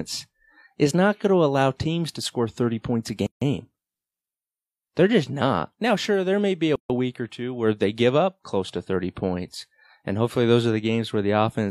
is not going to allow teams to score 30 points a game. They're just not. Now, sure, there may be a week or two where they give up close to 30 points. And hopefully those are the games where the offense